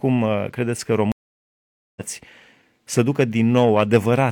acum credeți că românii chemați să ducă din nou adevărata